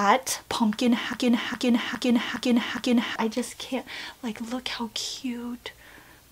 hat, pumpkin hat. I just can't, like, look how cute.